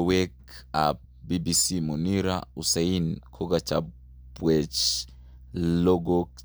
logowek ap BBC Munira Hussain kokachaapwech logok